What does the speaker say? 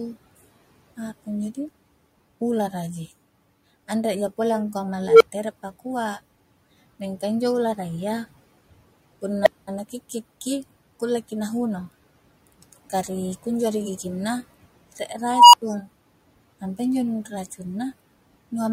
apanjo di ulara ji anre ja pole angkua malla antere pakua mingka injo ularayya punna na kikki ki kulle ki nahuno ka ri kunjo ri giginna rie racung nampa injo nu racungna nu